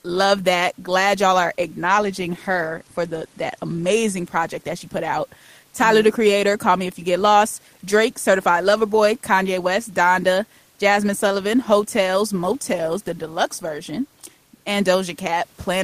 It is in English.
love that. Glad y'all are acknowledging her for the that amazing project that she put out. Tyler the mm-hmm. Creator, Call Me If You Get Lost, Drake, Certified Lover Boy, Kanye West, Donda, Jazmine Sullivan, Heaux Tales, Motels, the deluxe version, and Doja Cat, Planet